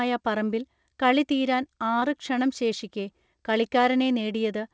പറമ്പിൽ കളി തീരാൻ ആറു ക്ഷണം ശേഷിക്കെ കളിക്കാരനെ നേടിയത്